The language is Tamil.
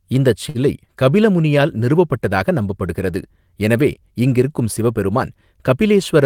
இந்தச் சிலை கபில முனியால் நிறுவப்பட்டதாக நம்பப்படுகிறது, எனவே இங்கிருக்கும் சிவபெருமான் கபிலேஸ்வரர்